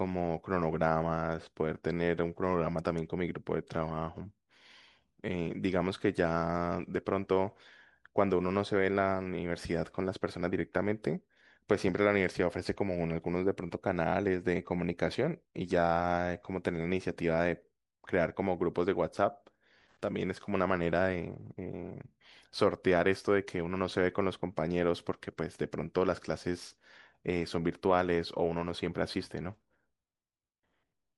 como cronogramas, poder tener un cronograma también con mi grupo de trabajo. Eh, digamos que ya de pronto cuando uno no se ve en la universidad con las personas directamente, pues siempre la universidad ofrece como un- algunos de pronto canales de comunicación y ya eh, como tener la iniciativa de crear como grupos de WhatsApp, también es como una manera de eh, sortear esto de que uno no se ve con los compañeros porque pues de pronto las clases eh, son virtuales o uno no siempre asiste, ¿no?